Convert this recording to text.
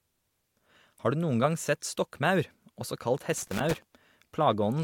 Har du noen gang sett stokkmaur, også kalt hestemaur, plageånden